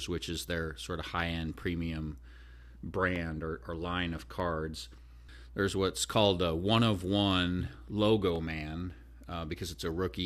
which is their sort of high-end premium brand or, or line of cards there's what's called a one of one logo man uh, because it's a rookie